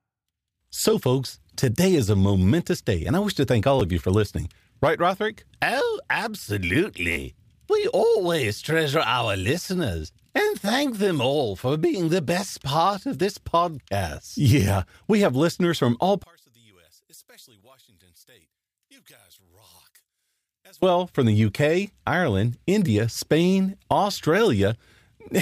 So, folks, today is a momentous day, and I wish to thank all of you for listening. Right, Rotherick? Oh, absolutely. We always treasure our listeners and thank them all for being the best part of this podcast. Yeah, we have listeners from all parts of the U.S., especially Washington State. You guys rock. As well, from the UK, Ireland, India, Spain, Australia,